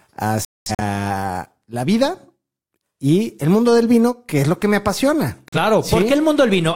hacia la vida y el mundo del vino, que es lo que me apasiona. Claro, porque ¿por qué el mundo del vino?